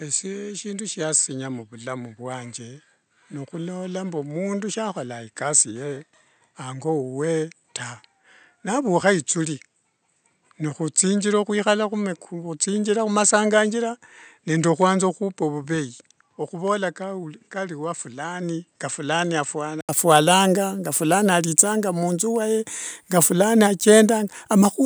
Esie shindu siasinya muvulamu vwange nokhulo mundu sa kholanga ikasi yee ango whuwe tawe. Navukha inchuli n khutsinjiro khwikhala khuchinjira khumasanganjira nende kuanza khupa ovuvei ohuanza huvola akali wa fulani kafulani afwanalanga, ngafulani alithanga munthu mwaye ngafulani achedanga. Amakhua